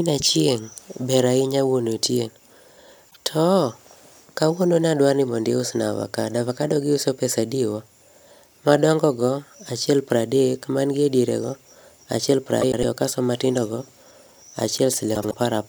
min Achieng'. Ber ahinya wuon Otieno. To, kawuono nadwani iusa avakado, avakadogi iuso pesadi wa? Madongo go, achiel pradek, mangie diere go achiel prario kaso matindo go achiel siling apar